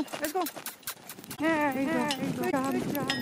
Let's go. There you go. Good job.